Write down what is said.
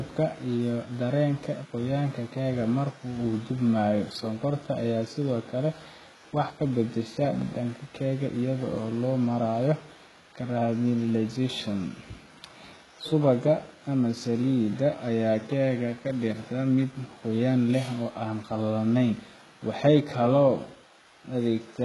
midabka iyo dareenka qoyaanka keega markuu dubmayo sonkorta ayaa sidoo kale wax ka beddesha dhadhanka keega iyadoo loo marayo caramelization subagga ama saliidda ayaa keega ka dhigta mid qoyaan leh oo aan qalalin waxay kaloo u adeegtaa